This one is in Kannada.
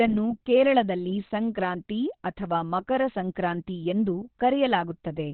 ಇದನ್ನು ಕೇರಳದಲ್ಲಿ ಸಂಕ್ರಾಂತಿ ಅಥವಾ ಮಕರ ಸಂಕ್ರಾಂತಿ ಎಂದು ಕರೆಯಲಾಗುತ್ತದೆ.